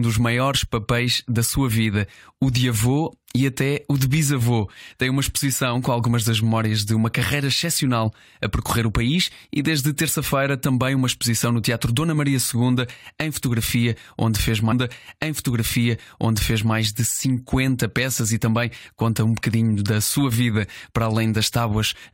dos maiores papéis da sua vida, o de avô e até o de bisavô. Tem uma exposição com algumas das memórias de uma carreira excepcional a percorrer o país e desde terça-feira também uma exposição no Teatro Dona Maria II em fotografia, onde fez mais de 50 peças e também conta um bocadinho da sua vida para além das tábuas